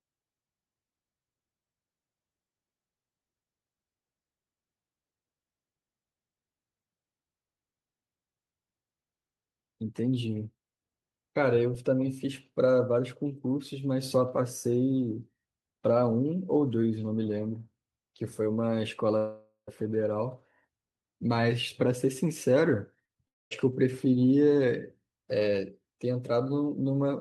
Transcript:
Entendi. Cara, eu também fiz para vários concursos, mas só passei para um ou dois, não me lembro, que foi uma escola federal. Mas, para ser sincero, acho que eu preferia é, ter entrado num- numa,